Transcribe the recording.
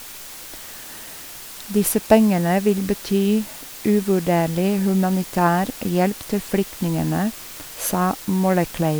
Disse pengene vil bety uvurderlig humanitær hjelp til flyktningene, sa Mollekleiv.